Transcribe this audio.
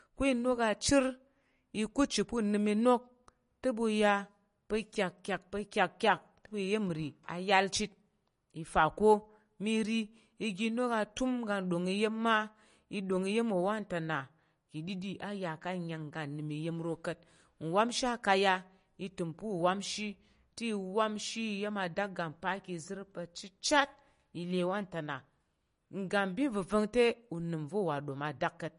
ko inok a chir ikuchi punim inok te bu ya pe kek kek pa kek kek ta iyen mri a yal cit ife ko mi ri ige inok a tum ga dong iyen ma i dong iyen wo wantana kiɗiɗi ayaka nkyen ga nim iyen ro kat nwam shi akaya itim pu wanshi te wan shi iyen adak ga pa kizir pa chichit ile wantan na ngabinvivong te unim vo uwa dom adak kat.